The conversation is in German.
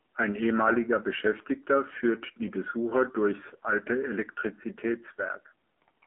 Ein ehemaliger Beschäftigter führt die Besucher durchs alte Elektrizitätswerk.